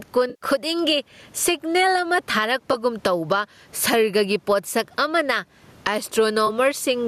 ꯀꯨꯟ ꯈꯨꯗꯤꯡꯒꯤ ꯁꯤꯒꯅꯦꯜ ꯑꯃ ꯊꯥꯔꯛꯄꯒꯨꯝ ꯇꯧꯕ ꯁꯔꯒꯒꯤ ꯄꯣꯠꯁꯛ ꯑꯃꯅ ꯑꯦꯁꯇ꯭ꯔꯣꯅꯣꯃꯔꯁꯤꯡꯕꯨ